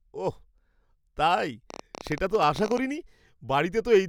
ওঃ তাই, সেটা তো আশা করিনি! বাড়িতে তো এই